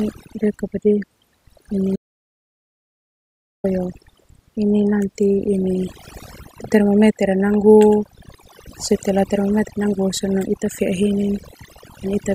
termometer nanggu sona hoi heni